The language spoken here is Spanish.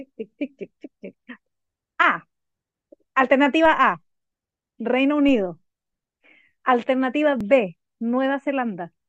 tic, tic, tic, tic, tic, tic. A, alternativa A, Reino Unido. Alternativa B, Nueva Zelanda.